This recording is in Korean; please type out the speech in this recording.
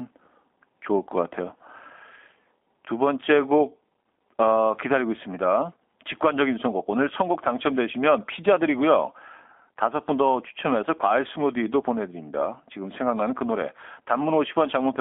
좋을 것 같아요. 두 번째 곡, 어, 기다리고 있습니다. 직관적인 선곡. 오늘 선곡 당첨되시면 피자 드리고요. 다섯 분 더 추첨해서 과일 스무디도 보내드립니다. 지금 생각나는 그 노래. 단문 50원, 장문